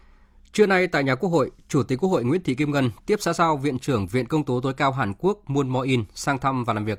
Trưa nay tại nhà Quốc hội, Chủ tịch Quốc hội Nguyễn Thị Kim Ngân tiếp xã giao Viện trưởng Viện Công tố tối cao Hàn Quốc Moon Mo-in sang thăm và làm việc